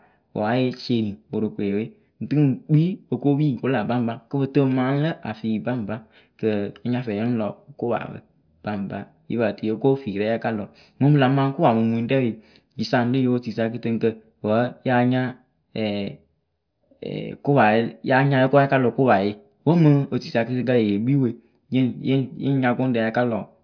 wǝ yaye ceeni worokoe we ŋ tɨŋ kpii okopi ŋ kʊla baŋpa kɨ pɨ tɨ pɨ maŋ lǝ̌ afii baŋba kɨ ya nya fɛ ya mɨ lɔ kopawe baŋba yǝ pǝtɨ yi ko firɛ ya ka lɔ mɨŋ pɨla maŋ kopa mumuŋɖɛ we, yisaŋmilǝ oo otisa kɨtɨŋkǝ wǝ ya nya kpa ya nya yoko ya ka lɔ kopa ye. wǝ mɨŋ otisakɨtɨŋkǝ yee kpii we yɨŋ nya gʊŋɖǝ yakalɔ ŋwɨ